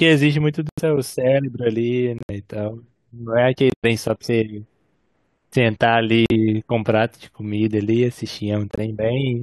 exige muito do seu cérebro ali, né, e tal. Não é aquele trem só pra você sentar ali com um prato de comida ali, assistir, é um trem bem...